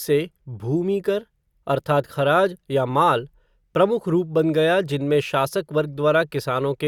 से, भूमि कर अर्थात् ख़राज या माल, प्रमुख रूप बन गया जिनमे शासक वर्ग द्वारा किसानों के